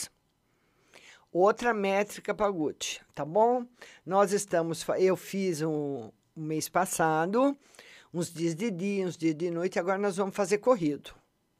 Outra métrica para Gucci, tá bom? Nós estamos, eu fiz um, um mês passado, uns dias de dia, uns dias de noite, agora nós vamos fazer corrido